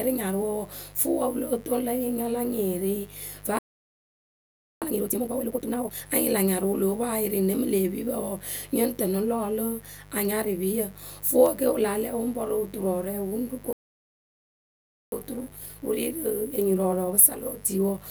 rǝ nyarʊwǝ wɔ fʊʊwǝ wǝ lóo toŋlǝ yǝ ŋ nya la nyɩɩrɩ. Vǝ́ a la nyɩɩrɩ otuiye mɨkɔɔwe o lo ko tu naawǝ wɔɔ, anyɩŋ lä nyarʊ wǝ lóo poŋ ayɩrɩ ŋɨ mɨ lë epipǝ wɔɔ nyǝŋ tɨ nɨ lɔlʊ anyarɩpiyǝ fʊʊwǝ ke wǝ láa lɛ wǝ ŋ pɔrʊ oturɔɔrɔɔ wǝ ŋ ru ko turu wǝ ri rǝ enyirɔɔrɔɔpǝ sa lo otuiwɔ,